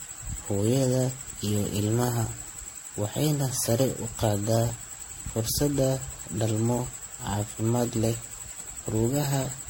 hooyada iyo ilmaha, waxayna sare u qaadaa fursadda dhalmo caafimaad leh. Rugaha